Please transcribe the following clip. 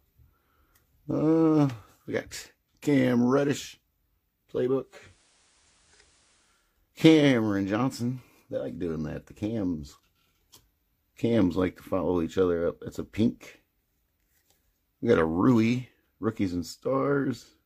well. Uh, we got Cam Reddish playbook. Cameron Johnson. They like doing that. The cams cams like to follow each other up. That's a pink. We got a Rui, Rookies and Stars.